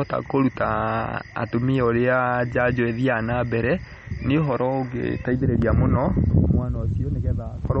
kũruta atumia ũrĩa njanjo ĩthiaga na mbere nĩ ũhoro ũngĩ ũngĩteithĩrĩria mũno mwana ũcio nĩ getha akorwo